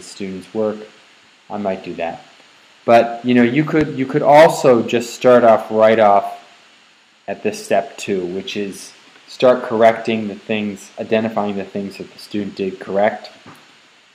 student's work. I might do that. But you know, you could you could also just start off right off at this step two, which is start correcting the things, identifying the things that the student did correct.